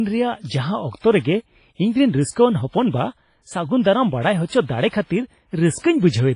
ᱨᱮᱭᱟᱜ ᱡᱟᱦᱟᱸ ᱚᱠᱛᱚ ᱨᱮᱜᱮ ᱤᱧᱨᱮᱱ ᱨᱟᱹᱥᱠᱟᱹᱣᱟᱱ ᱦᱚᱯᱚᱱᱵᱟ ᱥᱟᱹᱜᱩᱱ ᱫᱟᱨᱟᱢ ᱵᱟᱲᱟᱭ ᱦᱚᱪᱚ ᱫᱟᱲᱮ ᱠᱷᱟᱹᱛᱤᱨ ᱨᱟᱹᱥᱠᱟᱹᱧ ᱵᱩᱡᱷᱟᱹᱣ